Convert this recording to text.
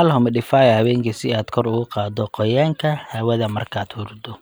humidifier habeenkii si aad kor ugu qaaddo qoyaanka hawada markaad huruddo.